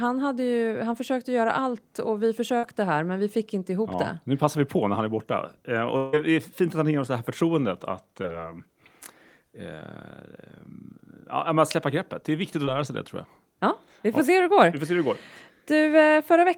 han, hade ju, han försökte göra allt och vi försökte här, men vi fick inte ihop ja, det. Nu passar vi på när han är borta. Eh, och är fint att han ger oss det här förtroendet att eh, eh, att släppa greppet. Det är viktigt att lära sig det tror jag. Ja, vi får se hur det går. Vi får se hur det går. Du, eh, förra